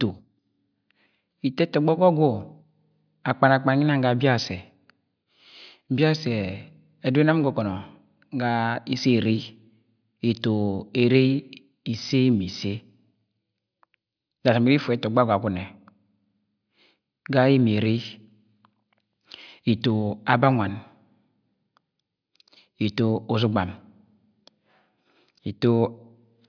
ito ẹtọgbọ ga ọgwu o akpan–akpan ginang ga Biaẹ. Biasẹ ẹdudu yẹ nam ngọgọnọ ga ise Erei. ito Erei ise ma ise. dasam iri ifu ẹtọgbọ Agwagune. ga imi Erẹi ito Abawan. ito uzugbam. ito